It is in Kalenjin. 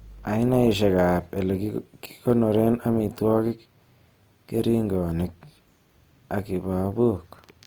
Ainaisiek ab ele kikonoren amitwogik, keringonik ak kibabok.